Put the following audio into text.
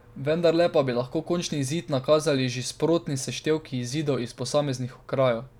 Vendarle pa bi lahko končni izid nakazali že sprotni seštevki izidov iz posameznih okrajev.